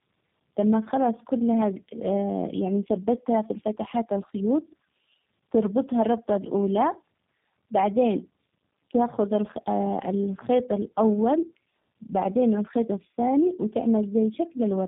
لما خلاص كلها يعني ثبتها في فتحات الخيوط. تربطها الربطة الاولى. بعدين تاخذ الخيط الاول. بعدين الخيط الثاني وتعمل زي شكل